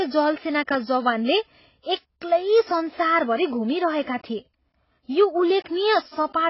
जलसेनाका जवानले एक्लै संसारभरी घुमिरहेका थिए। यो उल्लेखनीय, सपाट